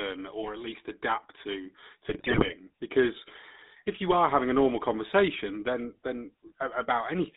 learn or at least adapt to to doing because if you are having a normal conversation, then then about anything,